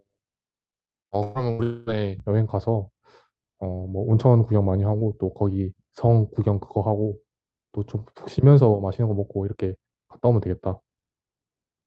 어, 그러면 우리 이번에 여행 가서 어, 뭐 온천 구경 많이 하고 또 거기 성 구경 그거 하고 또 좀 푹 쉬면서 맛있는 거 먹고 이렇게 갔다 오면 되겠다.